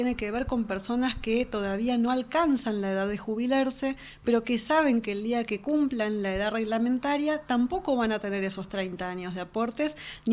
tiene que ver con personas que todavía no alcanzan la edad de jubilarse, pero que saben que el día que cumplan la edad reglamentaria tampoco van a tener esos 30 años de aportes,